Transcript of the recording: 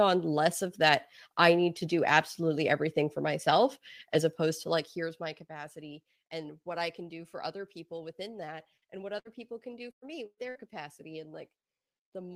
on less of that i need to do absolutely everything for myself as opposed to like here's my capacity and what i can do for other people within that and what other people can do for me with their capacity and like the